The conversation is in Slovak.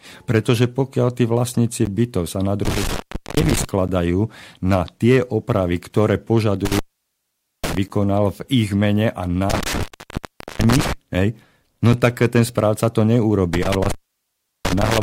pretože pokiaľ tí vlastníci bytov sa na druhej nevyskladajú na tie opravy, ktoré požadujú, vykonal v ich mene a na, hej, no tak ten správca to neurobi hlavu